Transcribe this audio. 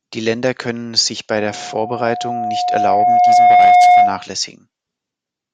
Die Länder können es sich bei der Vorbereitung nicht erlauben, diesen Bereich zu vernachlässigen.